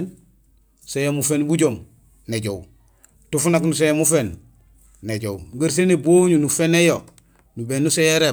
Usin yo muféén bujoom néjoow, tufunak nusin yo muféén néjoow, garsee néboñul nufénin yo, nubénéén usin yo éréém,